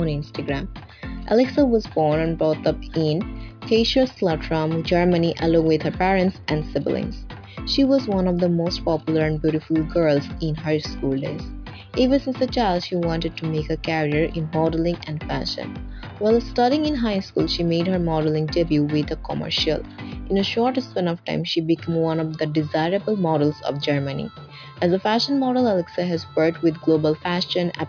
Instagram. Alexa was born and brought up in Kaiserslautern, Germany, along with her parents and siblings. She was one of the most popular and beautiful girls in her school days. Ever since a child, she wanted to make a career in modeling and fashion. While studying in high school, she made her modeling debut with a commercial. In a short span of time, she became one of the desirable models of Germany. As a fashion model, Alexa has worked with global fashion,